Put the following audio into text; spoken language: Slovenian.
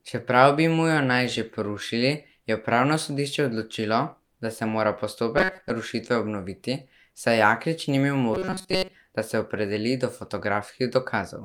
Čeprav bi mu jo naj že porušili, je upravno sodišče odločilo, da se mora postopek rušitve obnoviti, saj Jaklič ni imel možnosti, da se opredeli do fotografskih dokazov.